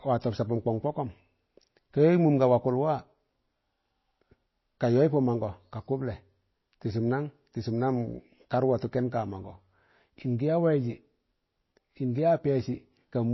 wa tab sabam kọn pọkọm ka wẹ mụm ga wakụl wa wa ka yọy pọ mangọ ka kụblẹ tị sụm nang? tị sụm nam kar watu kẹn ka mangọ, ịn gị ya waịzị ịngị ya pẹsị ka